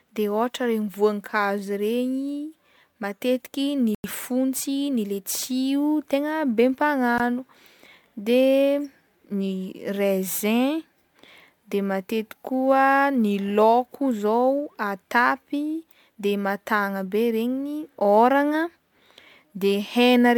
de ôhatra regny voankazo regny matetiky ny fontsy, ny letchi o tegna be mpagnano de ny raisin de matety koa ny laoko zao atapy de mahatagna be, regny ôragna de hena